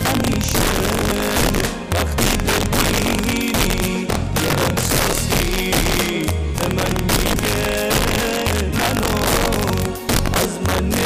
همیشه وقتی دلگیری یه احساسی به من میگه از من